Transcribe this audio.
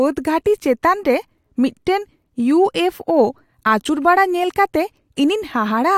ᱯᱷᱟᱹᱫᱽ ᱜᱷᱟᱹᱴᱤ ᱪᱮᱛᱟᱱ ᱨᱮ ᱢᱤᱫᱴᱟᱝ ᱤᱭᱩ ᱮᱯᱷ ᱳ ᱟᱹᱪᱩᱨᱵᱟᱲᱟ ᱧᱮᱞ ᱠᱟᱛᱮ ᱤᱧᱤᱧ ᱦᱟᱦᱟᱲᱟᱜ